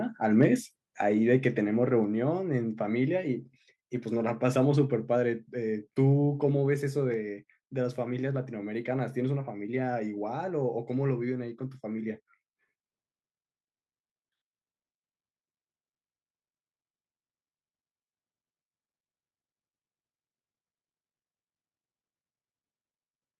al mes ahí de que tenemos reunión en familia y, y pues nos la pasamos súper padre. Eh, ¿tú cómo ves eso de, de las familias latinoamericanas? ¿Tienes una familia igual o, o cómo lo viven ahí con tu familia?